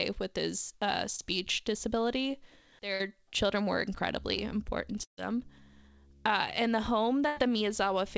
with his uh, speech disability. Their children were incredibly important to them. Uh, and the home that the Miyazawa